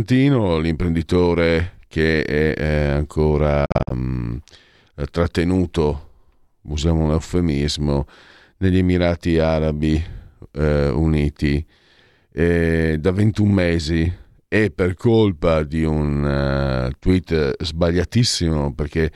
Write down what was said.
Costantino, l'imprenditore che è, è ancora mh, mm, trattenuto, usiamo un eufemismo, negli Emirati Arabi eh, Uniti da 21 mesi e per colpa di un uh, tweet sbagliatissimo perché